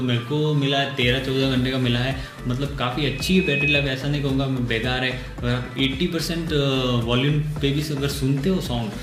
मेरे को मिला है तेरह चौदह घंटे का मिला है मतलब काफ़ी अच्छी बैटरी लाइफ ऐसा नहीं कहूँगा बेकार है अगर आप एट्टी परसेंट वॉल्यूम पे भी अगर सुनते हो सॉन्ग